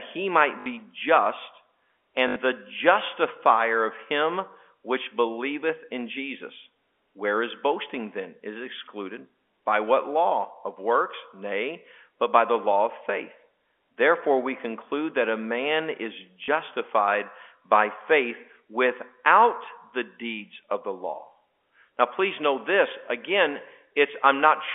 he might be just and the justifier of him which believeth in Jesus. Where is boasting then? Is excluded by what law of works? Nay, but by the law of faith. Therefore, we conclude that a man is justified by faith without the deeds of the law. Now, please know this again, it's I'm not